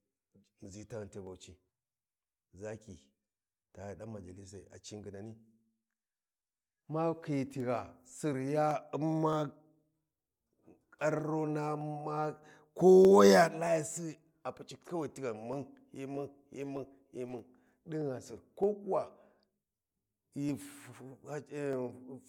ɗi taghu ti Bauchi, Zaki ta ɗan majalisai a ci nginani, ma khiyi tigha, Sir ya Umma ararona ma kowaya layasi a puciti kwai tighan mun hyi mun hyi mun hyi mun ko kuwa ghi